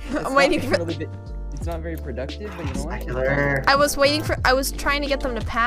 I'm waiting for. Really it's not very productive, but you know what? I was waiting for. I was trying to get them to